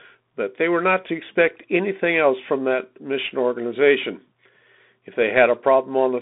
but they were not to expect anything else from that mission organization. If they had a problem on the